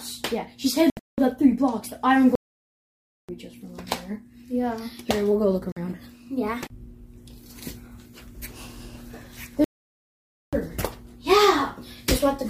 us. Yeah. She said build up three blocks. The iron reach us from over there. Yeah. Here, we'll go look around. Yeah. There's server. Yeah. Just we'll have to